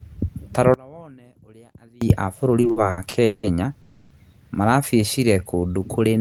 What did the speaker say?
Ta rora wone ũrĩa athii a bũrũri wa Kenya marabĩicire kũndũ kũrĩ